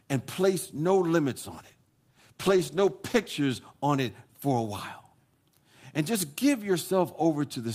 and place no limits on it, place no pictures on it for a while. And just give yourself over to the